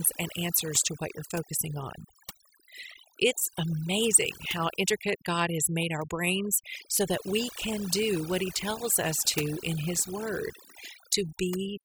and answers to what you're focusing on. It's amazing how intricate God has made our brains so that we can do what He tells us to in His Word to be